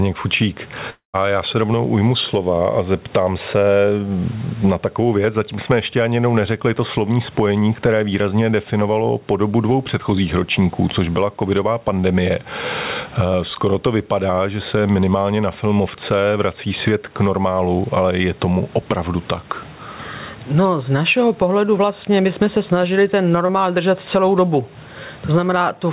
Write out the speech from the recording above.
Fučík. A já se rovnou ujmu slova a zeptám se na takovou věc. Zatím jsme ještě ani jednou neřekli to slovní spojení, které výrazně definovalo podobu dvou předchozích ročníků, což byla covidová pandemie Eh, skoro to vypadá, že se minimálně na filmovce vrací svět k normálu, ale je tomu opravdu tak. No, z našeho pohledu vlastně my jsme se snažili ten normál držet celou dobu. To znamená tu